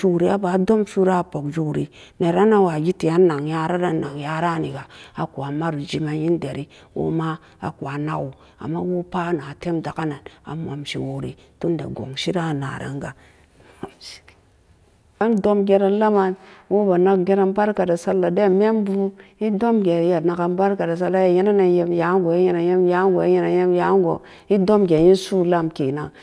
juguri aba'a dom su'u-ran apog juguri. Neran-nan wagite'an nag'nyara-ran nag-nyaraniga akuamaro jiman'in dori woma akwa nago amma wopat ana temdaga nan amomshi wori tund gangshira naranga andom geran laman wobe nag geran barka da sallah den membu edomge iya nagan barkada sallah den membu edomge iya nagan barkada sallah iya nyena-nan nyam ya'ango i'nyenan nyam ya'ango inyenan nyam ya'ango edomge nyin su'u lam kenan